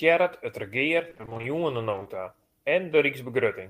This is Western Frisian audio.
it regear de miljoenenota en de ryksbegrutting.